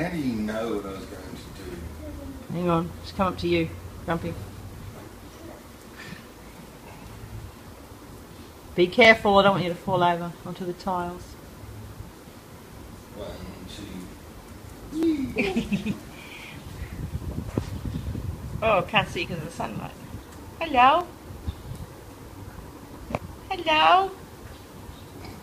How do you know what I was going to do? Hang on. Just come up to you, Grumpy. Be careful. I don't want you to fall over onto the tiles. oh, can't see because of the sunlight. Hello? Hello?